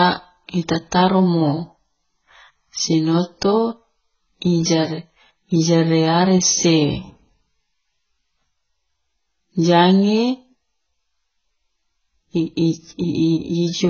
i tataromo, sinoto i jare i jarearese, jange i i- i- i- ijo,